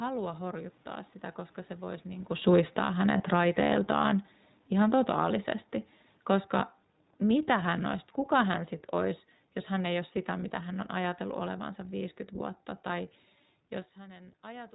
halua horjuttaa sitä, koska se voisi niin kuin, suistaa hänet raiteiltaan ihan totaalisesti – koska mitä hän olisi, kuka hän sitten olisi, jos hän ei ole sitä, mitä hän on ajatellut olevansa 50 vuotta, tai jos hänen